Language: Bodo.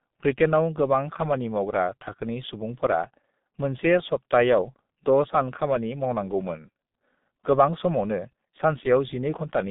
ब्रिटेनआव गोबां खामानि मावग्रा थाखोनि सुबुंफोरा मोनसे सप्ताहयाव द' सान खामानि मावनांगौमोन, गोबां समावनो सानसेयाव जिनै घन्टानि